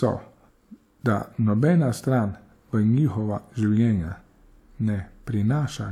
so, da nobena stran v njihova življenja ne prinaša